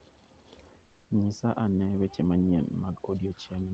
Nyisa ane weche manyien mag odiechieng'ni.